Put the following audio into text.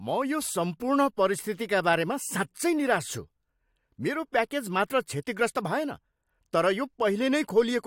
म यो सम्पूर्ण परिस्थितिका बारेमा साँच्चै निराश छु। मेरो प्याकेज मात्र क्षतिग्रस्त भएन, तर यो पहिले नै खोलिएको